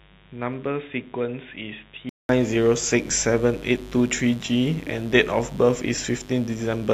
Number sequence IS T nine Zero six seven eight two three G and Date of birth IS fifteen December